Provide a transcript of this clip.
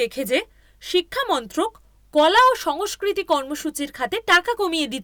দেখে যে শিক্ষা মন্ত্রক কলা ও সংস্কৃতি কর্মসূচির খাতে টাকা কমিয়ে